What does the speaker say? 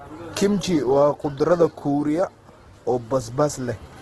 Kimchi waa khudradda Kuuriya oo basbaas leh.